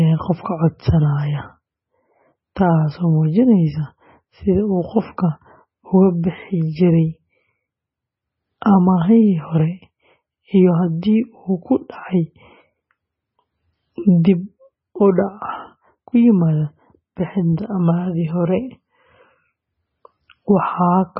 ee qofka codsanaya, taasoo muujinaysa sida uu qofku uga bixi jiray amaahihii hore iyo haddii uu ku dhacay dib-u-dhac ku yimaada bixinta amaahdii hore. Waxaa